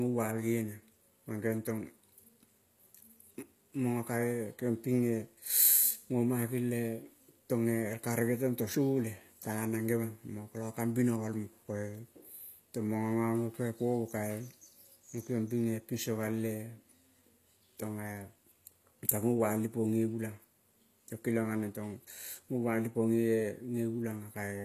go-uwall geneng mang kegiong tong. Mango ka-e, kegiong ping eh go marking le tong eh, karege tento sole. Tanang gemang, mango koio kambinogoi mo. Koe tong mango gong go kegepomo, ka go kegiong ping eh tong gouwall ipo gegulang iyo keliong a